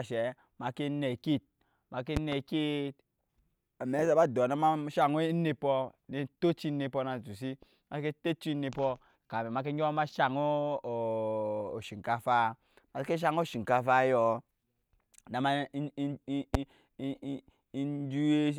kpashɛ maki nɛkit amɛi saba dɔr nama shang enɛpɔɔ ne tɔɔticho enɛpɔɔ kamin mski gyɔɔ oshinkafa yɔɔ nama. juyɛ